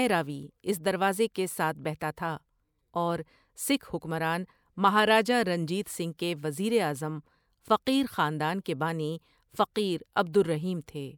راوی اس دروازے کے ساتھ بہتا تھا اور سکھ حکمران مہاراجا رنجیت سنگھ کے وزیر اعظم فقیر خاندان کے بانی فقیر عبد الرحیم تھے ۔